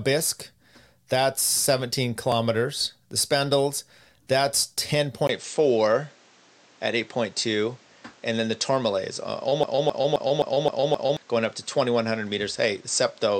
Aubisque, that's 17 kilometers. The Spandelles, that's 10.4 at 8.2 and then the Tourmalets, uh, almost going up to 2,100 meters. Hey, Septo,